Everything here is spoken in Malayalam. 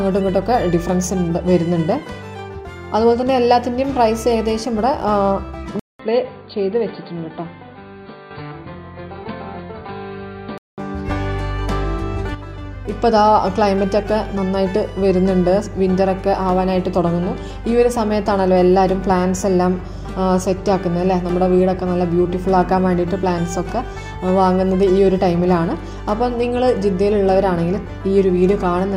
അങ്ങോട്ടും ഒക്കെ ഡിഫറൻസ് ഉണ്ട് വരുന്നുണ്ട് അതുപോലെ തന്നെ എല്ലാത്തിൻ്റെയും പ്രൈസ് ഏകദേശം ഇവിടെ ഡിസ്പ്ലേ ചെയ്ത് വെച്ചിട്ടുണ്ട് കേട്ടോ ഇപ്പോൾ ഇതാ ക്ലൈമറ്റൊക്കെ നന്നായിട്ട് വരുന്നുണ്ട് വിൻ്ററൊക്കെ ആവാനായിട്ട് തുടങ്ങുന്നു ഈ ഒരു സമയത്താണല്ലോ എല്ലാവരും പ്ലാൻസ് എല്ലാം സെറ്റ് ആക്കുന്നത് അല്ലേ നമ്മുടെ വീടൊക്കെ നല്ല ബ്യൂട്ടിഫുൾ ആക്കാൻ വേണ്ടിയിട്ട് പ്ലാൻസൊക്കെ വാങ്ങുന്നത് ഈ ഒരു ടൈമിലാണ് അപ്പം നിങ്ങൾ ജിദ്ദയിലുള്ളവരാണെങ്കിൽ ഈ ഒരു വീഡിയോ കാണുന്നുണ്ടെങ്കിൽ